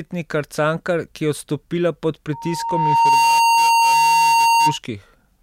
Setnikar Cankar, ki je odstopila pod pritiskom informacije o njenih zaslužkih.